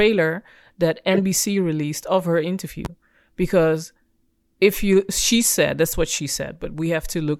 trailer that NBC released of her interview, because if you she said that's what she said but we have to look